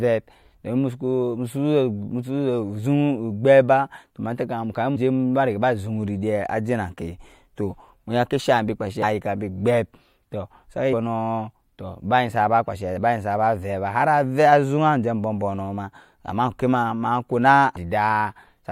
vɛp don musuku gbɛp ba tɔɔ ma tɛkamu amin jɛ ba riga ba zung ridi ajɛ nakai tɔɔ muya kɛshang. bɛ kpashɛ sa gɛ tɔɔ saba nɔɔ tɔɔ ba gyi saba vɛp ba har avɛp azung jɛ ambɔbɔnɔɔ ma ama ojkɛma ma kpɔna adida